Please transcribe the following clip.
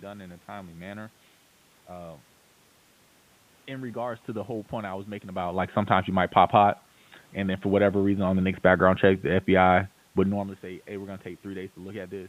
done in a timely manner. Um, in regards to the whole point I was making about like sometimes you might pop hot, and then for whatever reason on the next background check, the FBI would normally say, Hey, we're gonna take three days to look at this